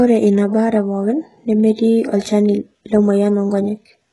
Ore ina baare pookin nemetii olchani lemoyian oonkonyek.